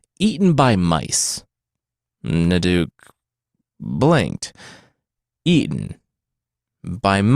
Eaten by mice. Naduk blinked. Eaten by